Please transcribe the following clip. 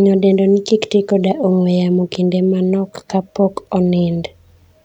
odendo ni kiktii koda ong'wee yamo kinde manok ka pok onind.